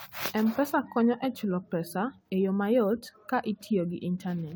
M-Pesa konyo e chulo pesa e yo mayot ka itiyo gi intanet.